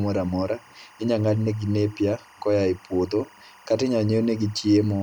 moramora. Inya ng'ad negi nappier koya e puodho. Katinya nyiew negi chiemo